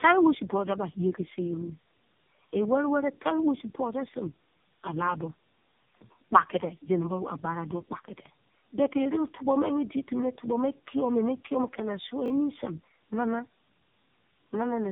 time waste buo de bei ye-ke seimone, wene mie time bo dese alabo, zinibo agbeka bo, akone-be ke-ere fubo edi timi eni eki ya kene a-se sho mi si nana